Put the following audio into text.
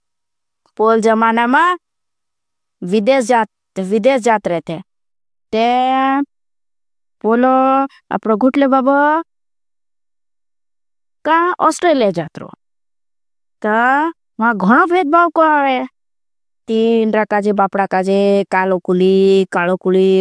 पोल जमाना मा विदेश जात रहते हैं ते पोलो अपना गुटले। बाबो का अस्ट्रेडिया में जात रही होती ती मा घणपेट बाबो को आए। ती इंडरा काजे बापडा काजे कालो कुली कालो कुली